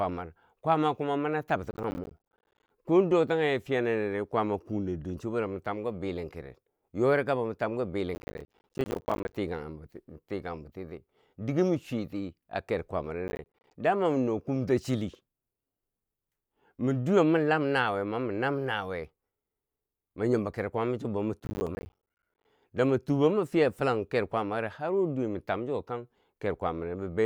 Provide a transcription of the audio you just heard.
kwaamar kwaama kuma mania tabti kwanghe mo, ko dotanghe fiye naneri kwaama an kungnen duwen soboda mu tamki bilenkeret, yorikabo mu tamki bilenkeret, chochuwa kwama tikan bwo tiye dige mi chwiti a ker kwaamaro nine dama mino kumta chili min duyom min lam nawe ma min nam nawiye manyom bo ker kwaamar cho bwo ma tuba me lami tubam mifiya filang kerkwamare harwo duwen ma tam chuko kang ker kwamaronin, bibeyo